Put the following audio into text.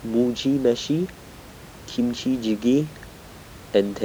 Mugi Meshi Kimchi Jjigae and